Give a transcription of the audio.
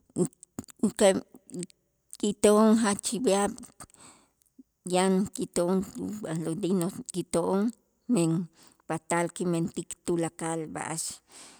kito'on jach yaab' yan kito'on ub'aj los dinos kito'on men patal kimentik b'a'ax